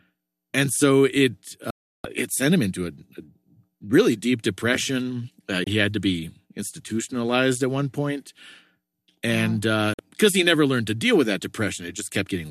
And so it uh, it sent him into a, a really deep depression. Uh, he had to be institutionalized at one point, and because uh, he never learned to deal with that depression, it just kept getting